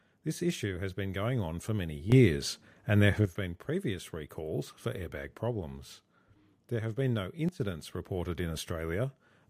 This issue has been going on for many years, and there have been previous recalls for airbag problems. There have been no incidents reported in Australia,